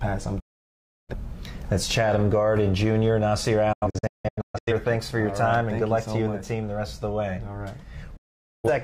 path I'm That's Chatham Garden Jr., Nasir Alexander. Nasir, thanks for your time and good luck so to you much. and the team the rest of the way. All right. second